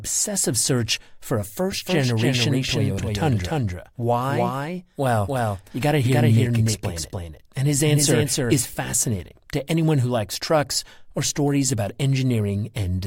obsessive search for a first generation Toyota Tundra. Why? Well, you gotta hear Nick explain it. And his answer is fascinating to anyone who likes trucks or stories about engineering and